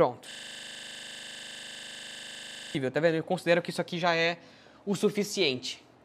Pronto, possível, tá vendo? Eu considero que isso aqui já é o suficiente.